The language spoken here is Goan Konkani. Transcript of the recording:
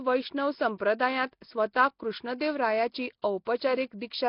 वैष्णव संप्रदायांत स्वता कृष्णदेवरायाची औपचारीक दिक्षा